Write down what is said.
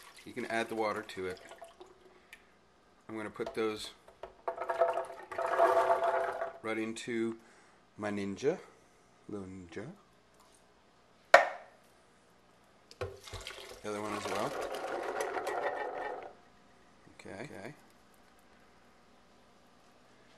You can add the water to it. I'm going to put those right into my ninja, little ninja. The other one as well. Okay.